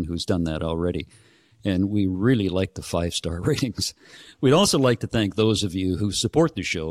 who's done that already. And we really like the five star ratings. We'd also like to thank those of you who support the show